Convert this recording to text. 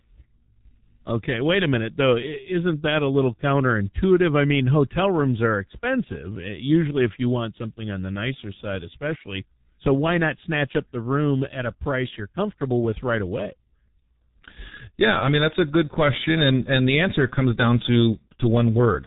Okay, wait a minute though. Isn't that a little counterintuitive? I mean, hotel rooms are expensive, eh, usually if you want something on the nicer side, especially. So why not snatch up the room at a price you're comfortable with right away? Yeah, I mean that's a good question, and and the answer comes down to to one word